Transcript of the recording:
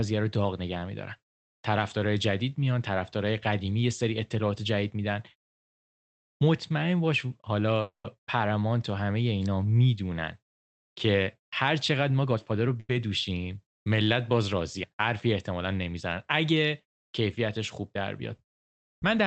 قضیه رو داغ نگه میدارن طرفدارای جدید میان طرفدارای قدیمی یه سری اطلاعات جدید میدن مطمئن باش حالا پرمان و همه اینا میدونن که هر چقدر ما گادفادر رو بدوشیم ملت باز راضی حرفی احتمالا نمیزنن اگه کیفیتش خوب در بیاد من در